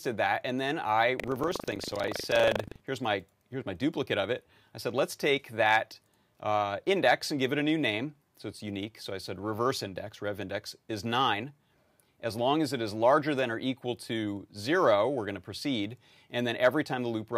that, and then I reversed things. So I said, here's my, here's my duplicate of it. I said, let's take that uh, index and give it a new name, so it's unique. So I said reverse index, rev index, is 9. As long as it is larger than or equal to 0, we're going to proceed. And then every time the loop